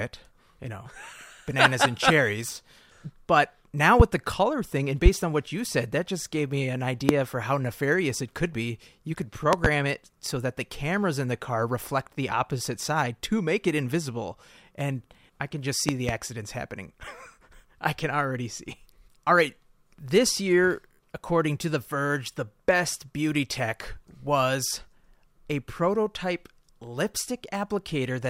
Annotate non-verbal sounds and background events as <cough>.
it, you know, <laughs> bananas and cherries. But now with the color thing, and based on what you said, that just gave me an idea for how nefarious it could be. You could program it so that the cameras in the car reflect the opposite side to make it invisible. And I can just see the accidents happening. <laughs> I can already see. All right, this year, according to The Verge, the best beauty tech was a prototype lipstick applicator